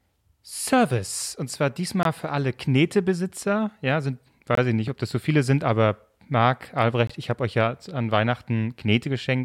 Service. Und zwar diesmal für alle Knetebesitzer. Ja, sind, weiß ich nicht, ob das so viele sind, aber Marc, Albrecht, ich habe euch ja an Weihnachten Knete geschenkt